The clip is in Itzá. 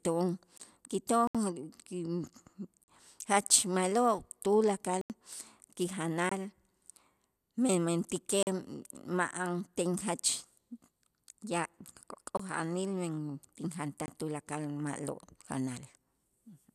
kito'on kiton jach ma'lo' tulakal kijanal men, mentäkej ma'anten jach yaab' k'oja'anil men tinjantaj tulakal ma'lo' janal.